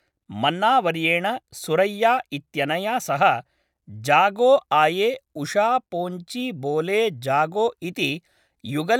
मन्ना वर्येण सुरैया इत्यनया सह जागो आये उषा पोन्ची बोले जागो इति